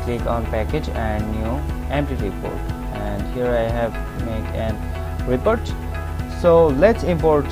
click on package and new empty report and here i have make an report so let's import